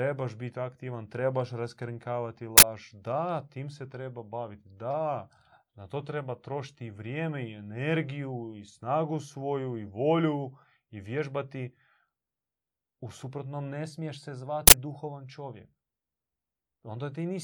trebaš biti aktivan, trebaš raskrinkavati laž, da, tim se treba baviti, da, na to treba trošiti i vrijeme i energiju i snagu svoju i volju i vježbati u suprotnom ne smiješ se zvati duhovan čovjek. Onda ti nisi